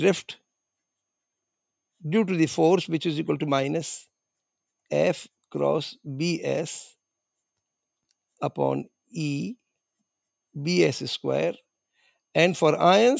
drift due to the force which is equal to minus F cross Bs upon E Bs square and for ions